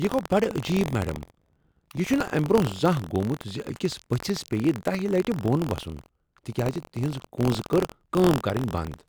یہ گوٚو بڈٕ عجیب، میڈم؟ یہ چھنہٕ امہ برٛونٛہہ زانٛہہ گوٚمُت زِ أکس پٔژھس پیٚیہ دہہِ لٹہ بۄن وسن تکیاز تہنٛز کونٛزِ کٔر کٲم کرٕنۍ بنٛد۔